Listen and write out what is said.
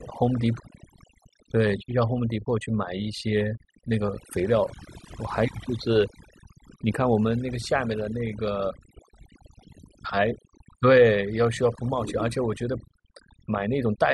Home Depot，对，去一下 Home Depot 去买一些那个肥料。我还有就是，你看我们那个下面的那个还，对，要需要不冒险，而且我觉得买那种袋